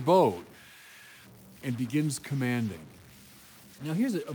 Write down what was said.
boat and begins commanding. Now, here's a,